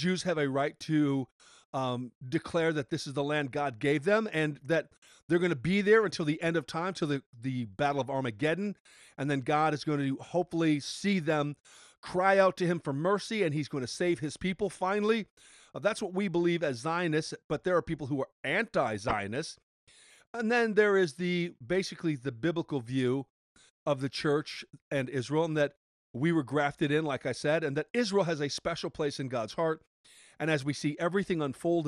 Jews have a right to um, declare that this is the land God gave them and that they're going to be there until the end of time, till the, the Battle of Armageddon. And then God is going to hopefully see them cry out to Him for mercy and He's going to save His people finally. Uh, that's what we believe as Zionists, but there are people who are anti Zionists. And then there is the basically the biblical view of the church and Israel, and that we were grafted in, like I said, and that Israel has a special place in God's heart. And as we see everything unfold